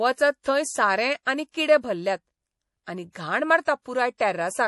वचत थंय सारें आनी किडे भल्ल्यात, आनी घाण मारता पुराय टॅर्रासाक.